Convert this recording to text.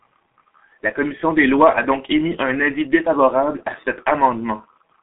La commission des lois a donc émis un avis défavorable à cet amendement.